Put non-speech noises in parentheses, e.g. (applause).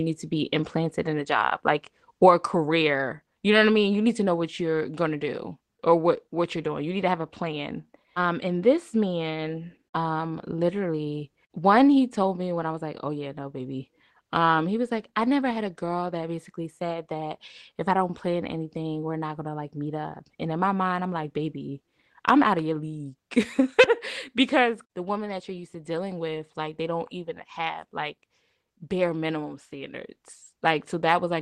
need to be implanted in a job, like or a career. You know what I mean? You need to know what you're gonna do or what what you're doing. You need to have a plan. Um, and this man, um, literally, one he told me when I was like, "Oh yeah, no, baby, um, he was like, I never had a girl that basically said that if I don't plan anything, we're not gonna like meet up. And in my mind, I'm like, baby, I'm out of your league (laughs) because the woman that you're used to dealing with, like, they don't even have like bare minimum standards. Like, so that was like